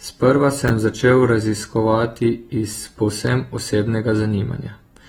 Sprva sem začel raziskovati iz povsem osebnega zanimanja.